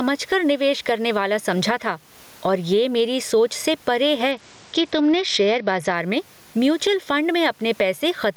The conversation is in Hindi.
समझ कर निवेश करने वाला समझा था और ये मेरी सोच से परे है कि तुमने शेयर बाज़ार में म्यूचुअल फंड में अपने पैसे खतरे